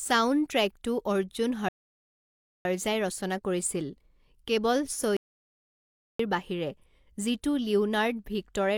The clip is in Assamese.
ছাউণ্ডট্ৰেকটো অৰ্জুন হৰজাই ৰচনা কৰিছিল কেৱল চৈয়্য়া বাহিৰে, যিটো লিওনাৰ্ড ভিক্টৰে